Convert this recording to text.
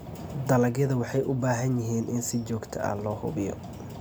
Dalagyada waxay u baahan yihiin in si joogto ah loo hubiyo.